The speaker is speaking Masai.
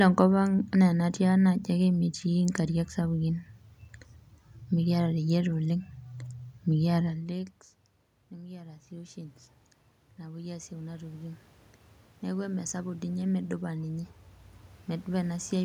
enkopang ena tianka naji ake metii nkariak sapukin ,mikiara reyiata oleng ,mikiata [lakes mikiata sii oceans napoi aasie kuna tokiting neeku emedupa emikiasita dei ninye ,medupa ena siai